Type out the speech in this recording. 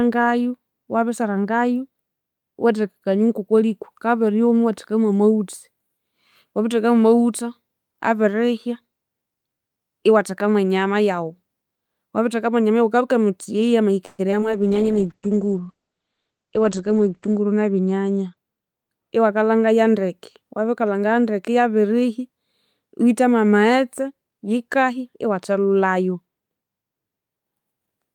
wabisarangayu, iwatheka akanyungu kokwalhiku, kabiryuma iwatheka kwamaghutha, wabitheka mwamaghutha abirihya, iwatheka mwenyama yawu. Wabitheka mwenyama yawu, wukabya wuka minya wuthi yeyi yamahika eriya mwebinyanya nebithunguru, iwatheka mwebithunguru nebinyanya iwakalhangayu yandeke, wabikalhangaya ndeke yabirihya iwuthamu amaghetse yikahya iwathelhulhayu